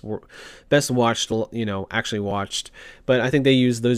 best watched, you know, actually watched. But I think they use the